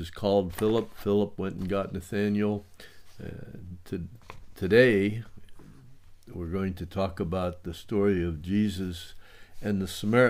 called Philip. Philip went and got Nathaniel. Uh, to, today, we're going to talk about the story of Jesus and the Samaritan